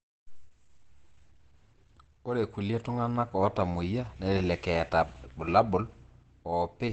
Ore kulie tunganak otamoyia nelelek etaa bulabul opii